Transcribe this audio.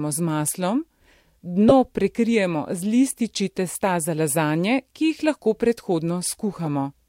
z maslom, dno prekrijemo z lističi testa za lazanje, ki jih lahko predhodno skuhamo.